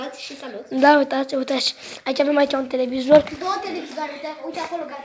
intrați și salut. Da, uitați, uitați. Aici avem aici un televizor. Două televizoare, uite, uite acolo gata.